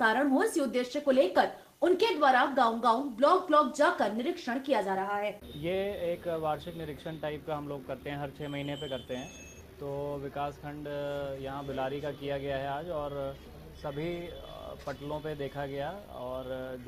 निस्तारण हो इस उद्देश्य को लेकर उनके द्वारा गांव गांव ब्लॉक ब्लॉक जाकर निरीक्षण किया जा रहा है ये एक वार्षिक निरीक्षण टाइप का हम लोग करते हैं हर छः महीने पे करते हैं तो विकास खंड यहाँ बिलारी का किया गया है आज और सभी पटलों पे देखा गया और